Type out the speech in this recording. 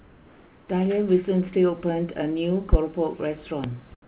Dalia recently opened a new Keropok restaurant